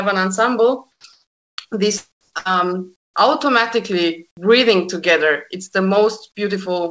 an ensemble, this um, automatically breathing together, it's the most beautiful